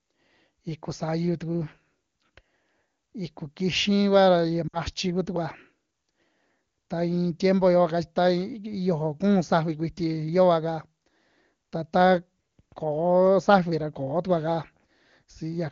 iku sayu tuku, iku kixi vua ya machi kutukua, ta iin tiempo yoo kach ya yojo ku'u safi kuti yoaka ta taa ko'o safi ra koo tukua'ka si yaka